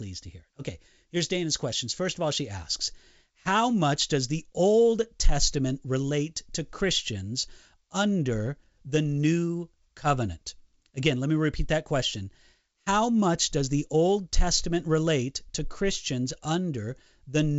pleased to hear it. Okay, here's Dana's questions. First of all, she asks, how much does the Old Testament relate to Christians under the New Covenant? Again, let me repeat that question. How much does the Old Testament relate to Christians under the